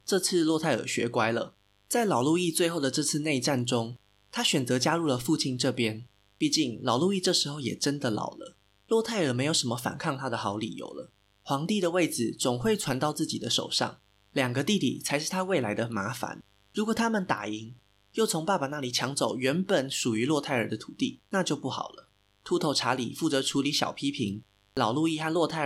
这次洛泰尔学乖了，在老路易最后的这次内战中。他选择加入了父亲这边，毕竟老路易这时候也真的老了，洛泰尔没有什么反抗他的好理由了。皇帝的位子总会传到自己的手上，两个弟弟才是他未来的麻烦。如果他们打赢，又从爸爸那里抢走原本属于洛泰尔的土地，那就不好了。秃头查理负责处理小批评，老路易和洛泰